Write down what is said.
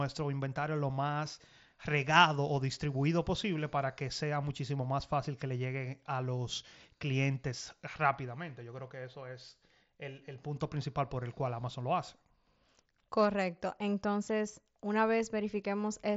nuestro inventario lo más regado o distribuido posible para que sea muchísimo más fácil que le llegue a los clientes rápidamente. Yo creo que eso es el, punto principal por el cual Amazon lo hace. Correcto. Entonces, una vez verifiquemos